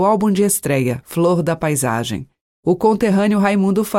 álbum de estreia, Flor da Paisagem. O conterrâneo Raimundo